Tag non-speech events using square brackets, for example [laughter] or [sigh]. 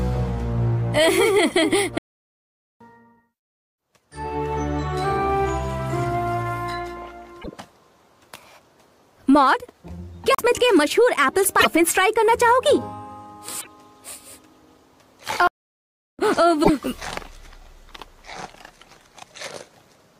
mod [laughs] क्या Smith के मशहूर एप्पल स्पाइस मफिन ट्राई करना चाहोगी ओ, ओ, वो